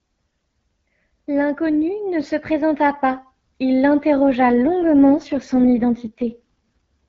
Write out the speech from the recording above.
L’inconnu ne se présenta pas. Il l’interrogea longuement sur son identité.